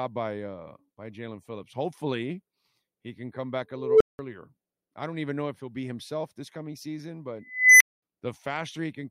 job by uh, by Jaelan Phillips. Hopefully, he can come back a earlier. I don't even know if he'll be himself this coming season, but the faster he can